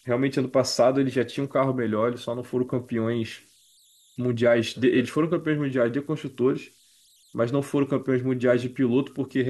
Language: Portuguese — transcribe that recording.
Realmente, ano passado, eles já tinham um carro melhor, eles só não foram campeões mundiais, de- eles foram campeões mundiais de construtores, mas não foram campeões mundiais de piloto, porque